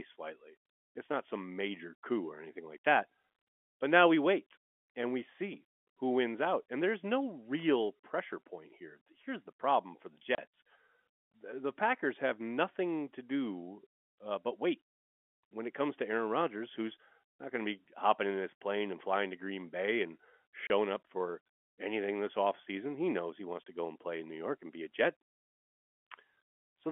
slightly. It's not some major coup or anything like that. But now we wait and we see who wins out. And there's no real pressure point here. Here's the problem for the Jets the, the Packers have nothing to do uh, but wait when it comes to Aaron Rodgers, who's not going to be hopping in this plane and flying to Green Bay and showing up for anything this offseason. He knows he wants to go and play in New York and be a Jet. So